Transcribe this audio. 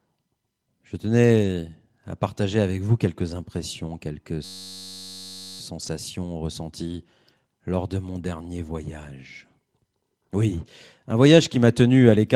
Je tenais à partager avec vous quelques impressions, quelques sensations ressenties lors de mon dernier voyage. Oui, un voyage qui m'a tenu à l'écart